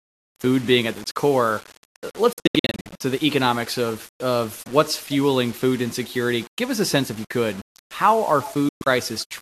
food being at its core. Let's dig in to the economics of of what's fueling food insecurity. Give us a sense, if you could, how are food prices